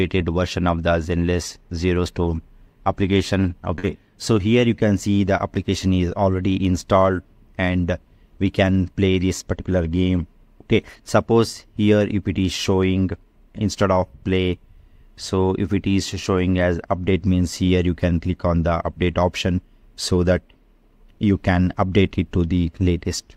version of the Zenless Zero Storm application. Okay. So here you can see the application is already installed and we can play this particular game okay suppose here if it is showing instead of play so if it is showing as update means here you can click on the update option so that you can update it to the latest